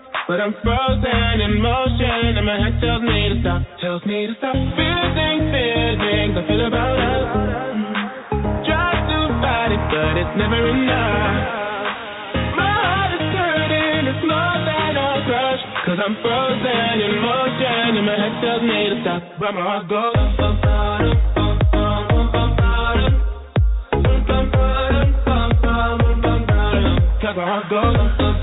But I'm frozen in motion, and my head tells me to stop, tells me to stop. Feeling, feelings I feel about it's never enough. My heart is hurting, it's more than a crush. Cause I'm frozen in motion, and my head tells me to stop. But my heart goes. Because my heart goes.